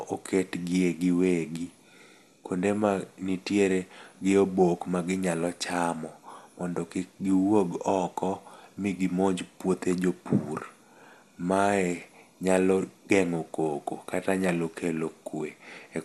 oket gie giwegi. Kwonde ma nitiere gi obok maginyalo mondo kik giwuok oko migimonj puothe jopur. Mae nyalo geng'o koko kata nyalo kelo kuwe e